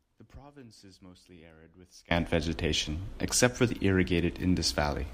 scant vegetation except for the irrigated Indus Valley.